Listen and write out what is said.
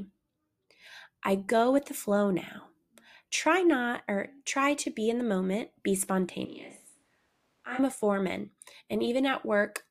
I go with the flow now. Try not or try to be in the moment, be spontaneous. I'm a foreman, and even at work,